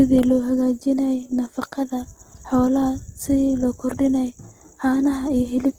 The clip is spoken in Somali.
Sida loo hagaajiyo nafaqada xoolaha si loo kordhiyo caanaha iyo hilibka.